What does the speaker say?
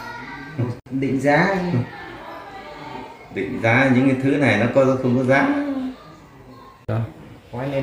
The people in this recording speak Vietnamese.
định giá định giá những cái thứ này nó có không có giá quá nên